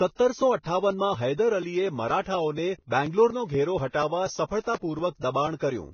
સત્તરસો અઠ્ઠાવનમાં હૈદર અલીએ મરાઠાઓને બેંગ્લોરનો ઘેરો હટાવવા સફળતાપૂર્વક દબાણ કર્યું.